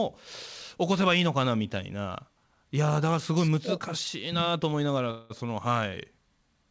を起こせばいいのかなみたいな、いやだからすごい難しいなと思いながらそのはい